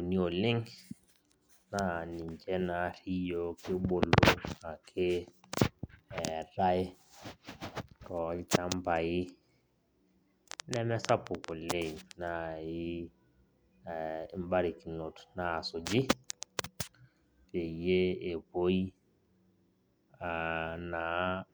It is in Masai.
euni oleng, naa ninche naarri yiok kibulu ake eetae tolchambai. Nemesapuk oleng nai ibarakinot nasuji, peyie epuoi naa